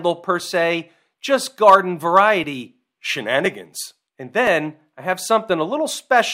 per se, just garden variety shenanigans. And then I have something a little special